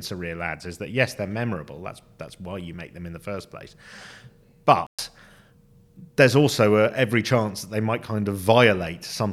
surreal ads is that yes, they're memorable. That's that's why you make them in the first place. But there's also a, every chance that they might kind of violate some